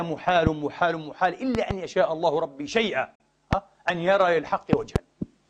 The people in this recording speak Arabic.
محال محال محال إلا أن يشاء الله ربي شيئا أه؟ أن يرى للحق وجها